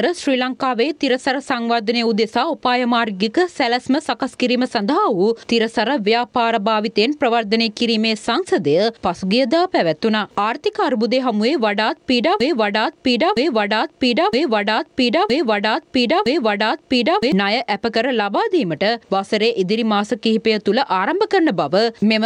ශ්‍රී ලංකාවේ තිරසර සංවර්ධනය උදෙසා උපායමාර්ගික සැලැස්ම සකස් කිරීම සඳහා වූ තිරසර ව්‍යාපාර භාවිතයෙන් ප්‍රවර්ධනය කිරීමේ සංසදය පසුගියදා පැවැත්වුණා. ආර්ථික අර්බුදය හමුවේ වඩාත් පීඩාවට ණය ඇප කර ලබා දීමට වසරේ ඉදිරි මාස කිහිපය තුළ ආරම්භ කරන බව මෙම